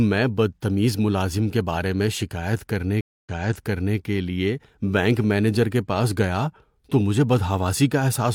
میں بدتمیز ملازم کے بارے میں شکایت کرنے کے لیے بینک مینیجر کے پاس گیا تو مجھے بدحواسی کا احساس